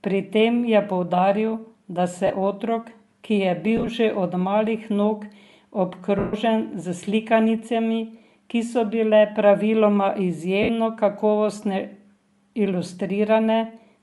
Pri tem je poudaril, da se otrok, ki je bil že od malih nog obkrožen s slikanicami, ki so bile praviloma izjemno kakovostne ilustrirane,